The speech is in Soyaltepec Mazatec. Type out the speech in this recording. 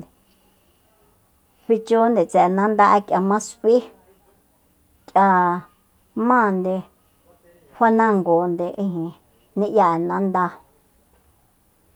fichunde tse'e nanda'e k'ia ma s'uí k'ia máande fanangonde ijin ni'ya'e nanda